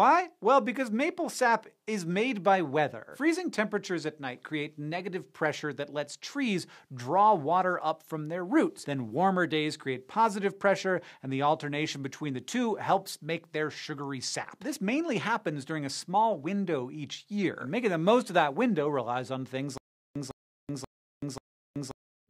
Why? Well, because maple sap is made by weather. Freezing temperatures at night create negative pressure that lets trees draw water up from their roots. Then warmer days create positive pressure, and the alternation between the two helps make their sugary sap. This mainly happens during a small window each year. And making the most of that window relies on things